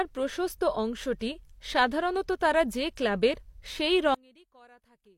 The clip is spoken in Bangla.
প্রশস্ত অংশটি, সাধারণত তারা যে ক্লাবের, সেই রংয়ের করা থাকে।